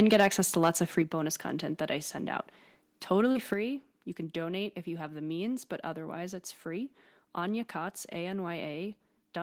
get access to lots of free bonus content that I send out. Totally free. You can donate if you have the means, but otherwise it's free. Anya Kaats, A N Y A dot